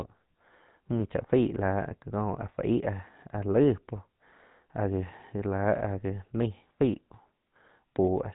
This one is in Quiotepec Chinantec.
mju chaa faig láh kó áh fu aig áh laig, áh ga naig fai bu